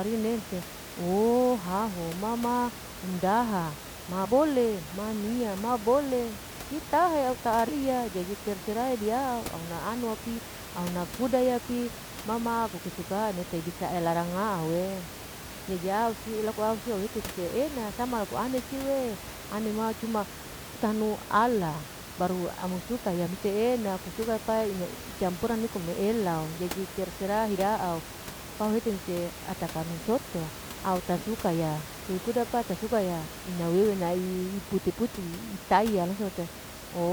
nemse, oo haho ma ma undaha, ma bole mania ma bole hi taha ya au tahari'iya jadi terserah di a'au, au naanu pi, au nauna kuda ya pi, ma ma ku kesukaan jadi tak bisa larang a'au e, jadi au si loko au si au hete mese e'ena sama laku sama laku ane siu'e, ane ma cuman utanu ala baru amu suka yaa mete e'ena aku suka pa ina campuran nikom ela'o, jadi terserah hidi a'au pau hete mese ata kanu soto au ta suka ya kekuda pa ta suka ya ina wewe na'ii pute-pute'i taiya